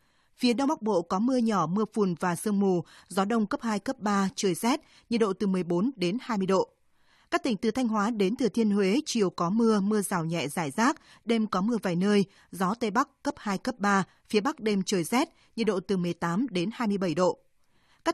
Phía Đông Bắc Bộ có mưa nhỏ, mưa phùn và sương mù, gió đông cấp 2, cấp 3, trời rét, nhiệt độ từ 14 đến 20 độ. Các tỉnh từ Thanh Hóa đến Thừa Thiên Huế chiều có mưa, mưa rào nhẹ rải rác, đêm có mưa vài nơi, gió Tây Bắc cấp 2, cấp 3, phía Bắc đêm trời rét, nhiệt độ từ 18 đến 27 độ. Các